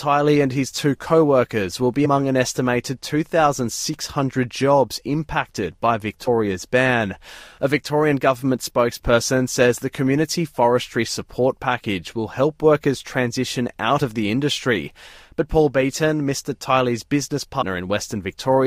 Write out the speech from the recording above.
Tiley and his two co workers will be among an estimated 2,600 jobs impacted by Victoria's ban. A Victorian government spokesperson says the Community Forestry Support Package will help workers transition out of the industry. But Paul Beaton, Mr. Tiley's business partner in Western Victoria,